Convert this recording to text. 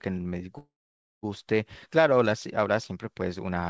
que me disguste, claro, las, habrá siempre pues unas